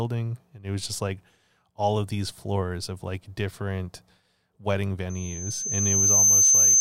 building, and it was just like all of these floors of like different wedding venues and it was almost like